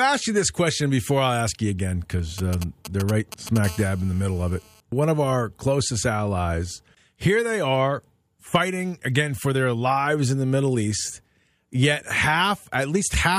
asked you this question before. I'll ask you again because um, they're right smack dab in the middle of it. One of our closest allies, here they are fighting again for their lives in the Middle East. Yet half, at least half